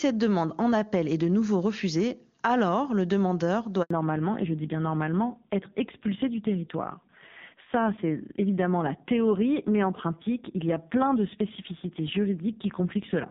cette demande en appel est de nouveau refusée, alors le demandeur doit normalement, et je dis bien normalement, être expulsé du territoire. Ça, c'est évidemment la théorie, mais en pratique, il y a plein de spécificités juridiques qui compliquent cela.